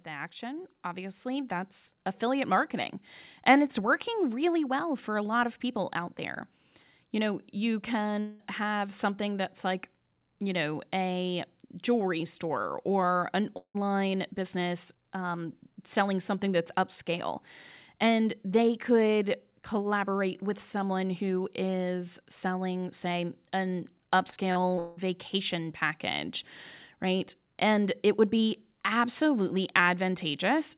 the action. Obviously, that's affiliate marketing. And it's working really well for a lot of people out there. You know, you can have something that's like, you know, a jewelry store or an online business um, selling something that's upscale. And they could collaborate with someone who is selling, say, an upscale vacation package, right? And it would be absolutely advantageous